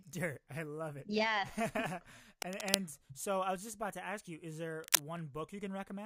dirt. I love it. Yes. and, and so I was just about to ask you, is there one book you can recommend?